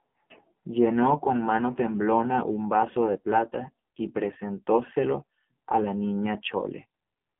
llenó con mano temblona un vaso de plata, y presentóselo a la Niña Chole